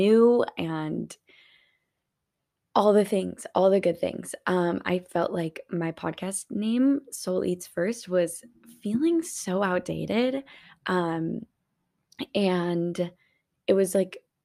new and all the things, all the good things. Um, I felt like my podcast name, Soul Eats First, was feeling so outdated. Um, and it was like